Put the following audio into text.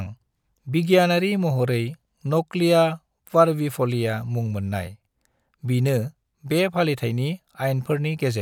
बिगियानारि महरै न'क्लिया पारविफ'लिया मुं मोननाय, बिनो बे फालिथायनि आइनफोरनि गेजेर।